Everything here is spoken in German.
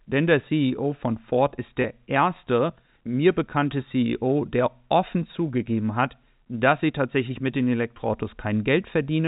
denn der CEO von Ford ist der erste mir bekannte CEO, der offen zugegeben hat, dass sie tatsächlich mit den Elektroautos kein Geld verdienen.